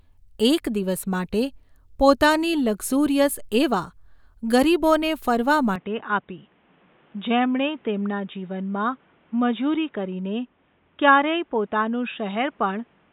એક દિવસ માટે, પોતાની લક્ઝૂરિયસ એવા, ગરીબોને ફરવા માટે આપી, જેમણે તેમના જીવનમાં મજૂરી કરીને, ક્યારેય પોતાનું શહેર પણ